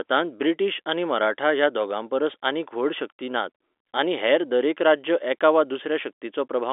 भारतांत ब्रिटीश आनी मराठा ह्या दोगां परस आनीक व्हड शक्ती नात, आनी हेर दरेक राज्य एका वा दुसऱ्या शक्तीचो प्रभाव